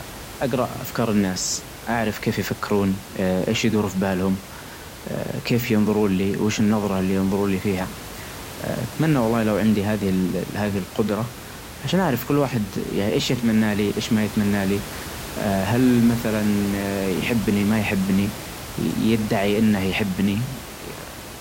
اجرا افكار الناس اعرف كيف يفكرون ايش يدور في بالهم كيف ينظرون لي? وش النظرة اللي ينظرون لي فيها? اتمنى والله لو عندي هذه ال هذه القدرة عشان اعرف كل واحد يعني ايش يتمنى لي ايش ما يتمنى لي? هل مثلا يحبني ما يحبني يدعي انه يحبني